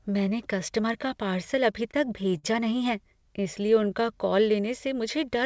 मैंने कस्टमर का पार्सल अभी तक भेजा नहीं है इसलिए उनका कॉल लेने से मुझे डर